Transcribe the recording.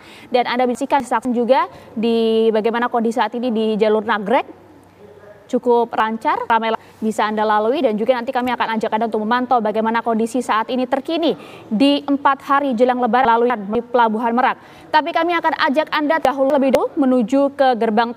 dan Anda bisa saksikan juga di bagaimana kondisi saat ini di jalur Nagrek cukup ramai lancar bisa Anda lalui dan juga nanti kami akan ajak Anda untuk memantau bagaimana kondisi saat ini terkini di empat hari jelang lebaran melalui Pelabuhan Merak. Tapi kami akan ajak Anda terlebih dahulu menuju ke gerbang